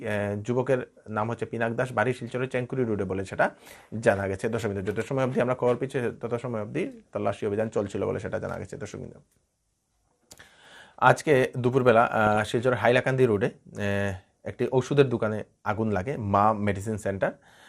যুবকের নাম হচ্ছে পিনাক দাস বাড়ি শিলচরের চ্যাঙ্কুরি রোডে বলে সেটা জানা গেছে দর্শকবিন্দু যত সময় অবধি আমরা খবর পেয়েছি তত সময় অবধি তল্লাশি অভিযান চলছিল বলে সেটা জানা গেছে দর্শকবিন্দু আজকে দুপুরবেলা শিলচর হাইলাকান্দি রোডে একটি ওষুধের দোকানে আগুন লাগে মা মেডিসিন সেন্টার